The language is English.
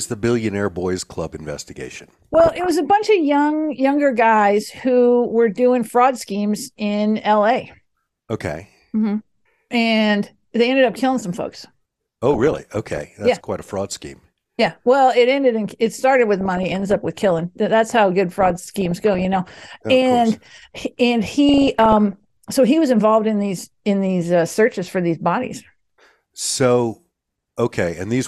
the Billionaire Boys Club investigation? Well, it was a bunch of young younger guys who were doing fraud schemes in LA. Okay. Mm-hmm and they ended up killing some folks. Oh, really? Okay, that's yeah. quite a fraud scheme. Yeah. Well, it ended in it started with money, ends up with killing. That's how good fraud schemes go, you know. Oh, and and he um so he was involved in these in these uh, searches for these bodies. So okay, and these